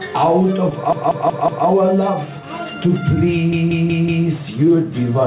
out of our love to please your divine